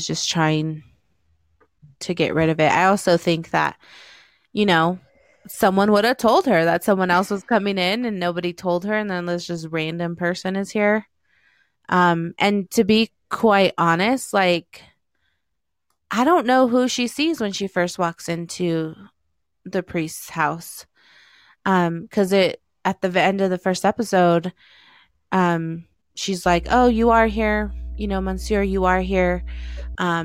just trying to get rid of it. I also think that you know someone would have told her that someone else was coming in and nobody told her and then this just random person is here um and to be quite honest like i don't know who she sees when she first walks into the priest's house um because it at the end of the first episode um she's like oh you are here you know monsignor you are here um